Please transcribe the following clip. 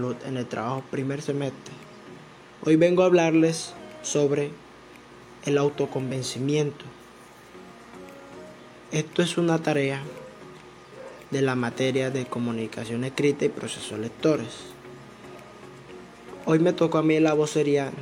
en el trabajo primer semestre. Hoy vengo a hablarles sobre el autoconvencimiento. Esto es una tarea de la materia de comunicación escrita y procesos lectores. Hoy me tocó a mí la vocería